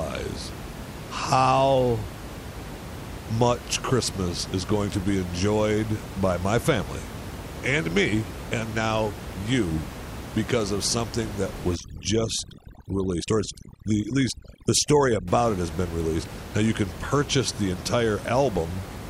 realize how much Christmas is going to be enjoyed by my family and me, and now you, because of something that was just released, or it's the at least the story about it has been released. Now you can purchase the entire album